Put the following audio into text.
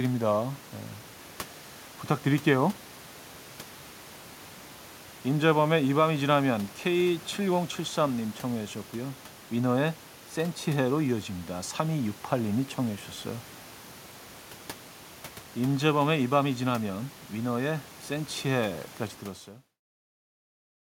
부탁드립니다. 예. 부탁드릴게요. 임재범의 이 밤이 지나면 K7073님 청해 주셨고요. 위너의 센치해로 이어집니다. 3268님이 청해 주셨어요. 임재범의 이 밤이 지나면 위너의 센치해까지 들었어요.